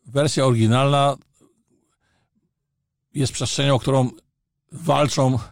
wersja oryginalna jest przestrzenią, którą walczą